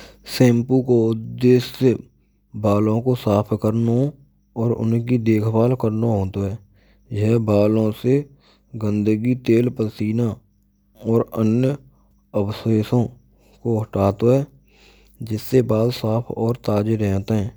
Shampoo ka udeshya balon ko saaf karne aur unki dekhbhal karno hot h. Yha balon se gandgi ki tel pasina aur anya avsheshon ko hatato h jisse bal saf aur taaje rahat ha.